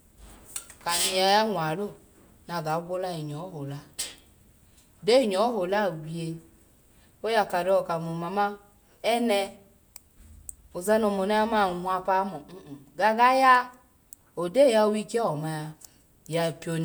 kani nyya ya nwa lo naga gwola yi inyo hola de yi inyo hola agwiye oya kado kamo mama, ene ozano mona na ya man nwa pa omo gaga ya, ode ya owikyi awo ma ya ya pyo